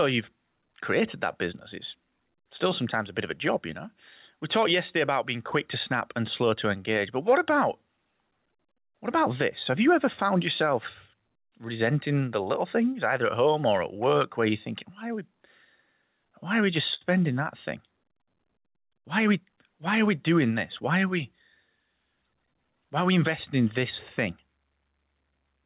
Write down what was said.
you've created that business, it's still sometimes a bit of a job, you know? We talked yesterday about being quick to snap and slow to engage, but what about what about this? Have you ever found yourself resenting the little things, either at home or at work, where you're thinking, why are we, why are we just spending that thing? Why are we, why are we doing this? Why are we, why are we investing in this thing?